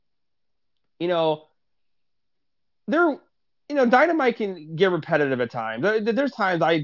you know, they're you know, Dynamite can get repetitive at times. There's times I